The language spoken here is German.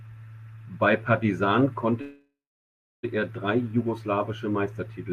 Bei Partizan konnte er drei jugoslawische Meistertitel